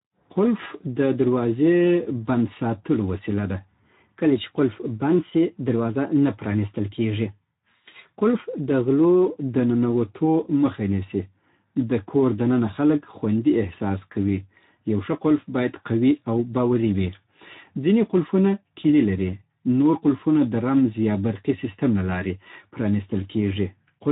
قلف د دروازې بند ساتلو وسیله ده. کله چې قلف بند سي، دروازه نه پرانیستل کېږي. قلف د غلو د ننوتو مخه نیسي. د کور دننه خلک خوندي احساس کوي. یو ښه قلف باید قوي او باوري وي. ځینې قلفونه کیلي لري. نور قلفونه د رمز یا برقي سیسټم له لارې پرانیستل کېږي.